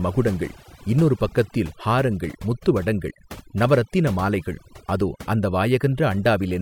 மகுடங்கள் இன்னொரு பக்கத்தில் ஹாரங்கள் முத்து வடங்கள் நவரத்தின மாலைகள் அதோ அந்த வாயகன்ற அண்டாவில்